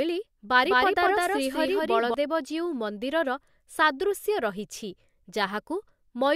ବାରିପଦାର ଶ୍ରୀହରି ବଳଦେବ ଜୀଉ ମନ୍ଦିରର ସାଦୃଶ୍ୟ ରହିଛି ଯାହାକୁ